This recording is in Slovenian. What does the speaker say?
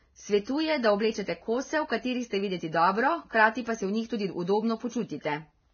Svetuje, da oblečete kose, v katerih ste videti dobro, hkrati pa se v njih tudi udobno počutite.